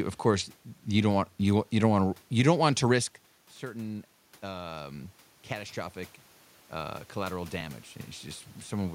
of course, you don't want you you don't want you don't want to risk certain um, catastrophic uh, collateral damage. It's just someone